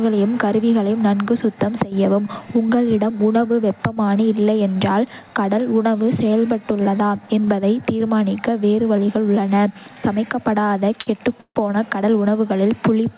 கருவிகளையும் நன்கு சுத்தம் செய்யவும். உங்களிடம் உணவு வெப்பமானி இல்லையென்றால், கடல் உணவு செய்யப்பட்டுள்ளதா என்பதைத் தீர்மானிக்க வேறு வழிகள் உள்ளன. சமைக்கப்படாத கெட்டுப்போன கடல் உணவுகளில் புளிப்பு,